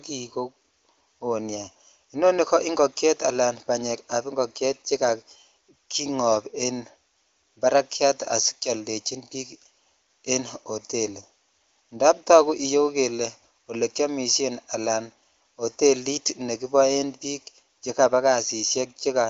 ki ko woo nia inoni ko ingokyet ala banyek che kakingop enparakyat asikekeodechi biken hoteli idap toguu iyeu kele olekimishe hotelit nekichobchinen bik chekaba kasishek